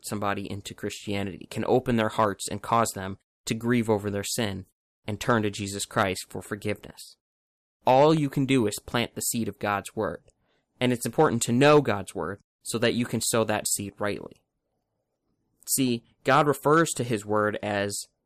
somebody into Christianity, can open their hearts and cause them to grieve over their sin and turn to Jesus Christ for forgiveness. All you can do is plant the seed of God's Word. And it's important to know God's Word so that you can sow that seed rightly. See, God refers to His Word as